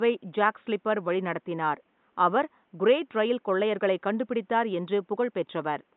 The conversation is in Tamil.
ஜாக் ஸ்லிப்பர் வழிநடத்தினார், அவர் கிரேட் ரயில் கொள்ளையர்களைக் கண்டுபிடித்தார் என்று புகழ் பெற்றவர்.